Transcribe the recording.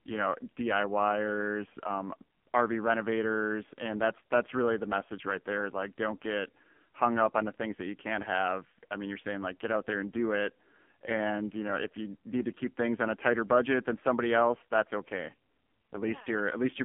you know diyers um, rv renovators and that's that's really the message right there like don't get hung up on the things that you can't have. I mean, you're saying like get out there and do it. And you know, if you need to keep things on a tighter budget than somebody else, that's okay. At least yeah. you're at least you're